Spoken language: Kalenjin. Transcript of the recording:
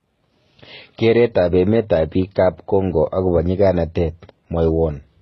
Kereet ab emet ab biik ab Congo agobo nyiganatet kwoinon?